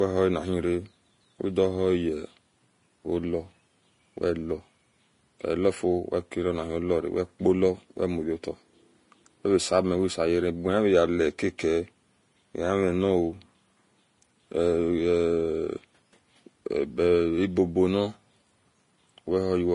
wehonahira udo-hoeulo welo we akofio wekilenaholo a wepo ta wemuyiba wisimi wisiyera abuwe hiayat lie kake anamenio ibo-bo ni we